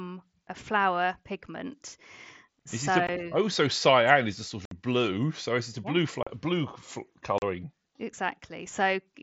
a flower pigment. so a, also oh, cyan is a sort of blue, so it's a yeah. blue fla- blue fl- colouring. Exactly. So it